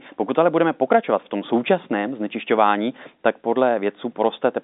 Pokud ale budeme pokračovat v tom současném znečišťování, tak podle vědců poroste